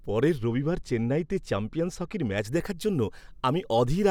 পরের রবিবার চেন্নাইতে চ্যাম্পিয়ন্স হকির ম্যাচ দেখার জন্য আমি অধীর